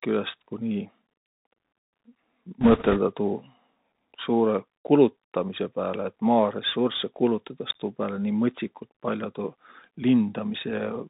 külest, ku nii mõtõldaq tuu suurõ kulutamisõ pääle, et Maa ressurssõ kulutõdas tuu pääle nii mõtsikult pall'o, tuu lindamisõ ja